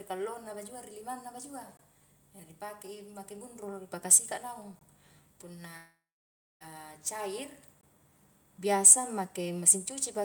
ri kallongna bajua ri limagna bajua, ri pakei make bunrulu ri paka sika' naung, punna cair, biasa make mesin cuci